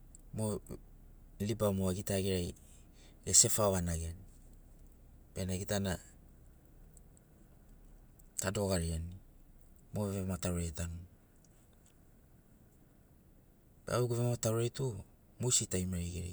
mo liba moga gita gerai ge sefa. vanagiani bena gitana ta dogariani mo vemataurai etanuni au gegu vemataurai tu mogesina tarimari geriai